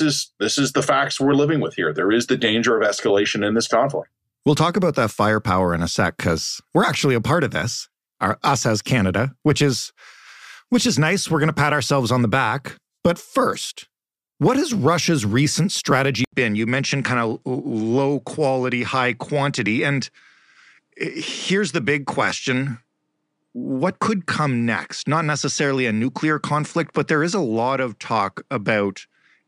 is this is the facts we're living with here. There is the danger of escalation in this conflict. We'll talk about that firepower in a sec because we're actually a part of this. Our, us as Canada, which is which is nice. We're going to pat ourselves on the back. But first, what has Russia's recent strategy been? You mentioned kind of low quality, high quantity. And eh, here's the big question what could come next? Not necessarily a nuclear conflict, but there is a lot of talk about